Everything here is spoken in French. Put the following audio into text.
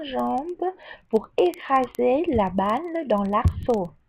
l'enjambe pour écraser la balle dans l'arceau.